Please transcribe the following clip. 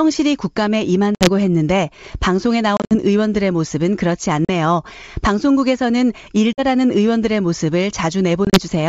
성실히 국감에 임한다고 했는데 방송에 나오는 의원들의 모습은 그렇지 않네요. 방송국에서는 일 잘하는 의원들의 모습을 자주 내보내주세요.